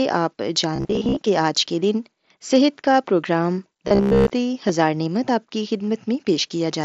آپ جانتے ہیں کہ آج کے دن صحت کا پروگرام تندرستی ہزار نعمت آپ کی خدمت میں پیش کیا